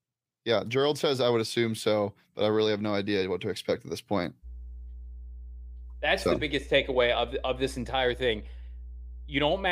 yeah, Gerald says I would assume so, but I really have no idea what to expect at this point. That's so. the biggest takeaway of of this entire thing. You don't